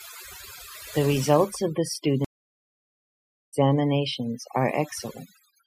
The results of the students examinations are excellent.